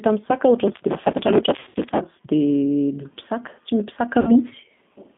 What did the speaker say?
amin'ny saka ohatran'ny tsy dia mahafantatra loatra aho satria izaho tsy dia miolmpy saka, tsy miompy saka mihintsy